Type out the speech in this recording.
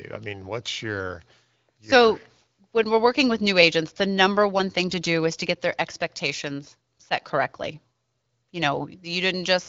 I mean, what's your, your so when we're working with new agents, the number one thing to do is to get their expectations set correctly. You know, you didn't just